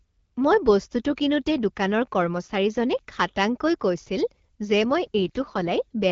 মই বস্তুটো কিনোতে দোকানৰ কৰ্মচাৰীজনে খাটাংকৈ কৈছিল যে মই এইটো সলাই